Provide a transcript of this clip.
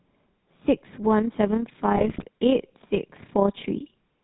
six one seven five eight six four three